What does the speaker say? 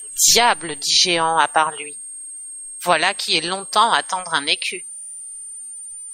Diable! dit Jehan à part lui, voilà qui est longtemps attendre un écu !